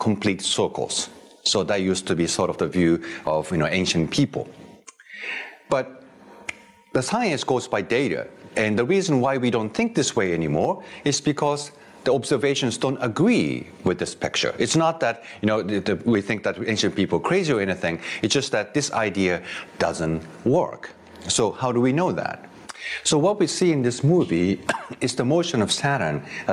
complete circles. So that used to be sort of the view of you know, ancient people. But the science goes by data. And the reason why we don't think this way anymore is because the observations don't agree with this picture. It's not that you know the, the, we think that ancient people crazy or anything. It's just that this idea doesn't work. So how do we know that? So what we see in this movie is the motion of Saturn